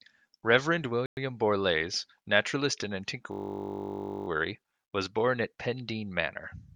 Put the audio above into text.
Reverend William Borlase, naturalist and antiquary, was born at Pendeen Manor.